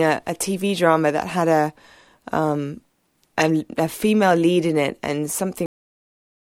a, a, TV drama that had a, um, a, a female lead in it, and something takes